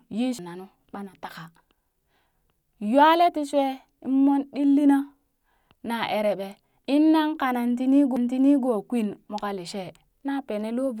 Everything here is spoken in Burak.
yin kanna nu bana taka nywale ti shoe in mong ɗillina, na eree ɓee in nan kanan ti nigoo kwin, mo ka lishee na pene loo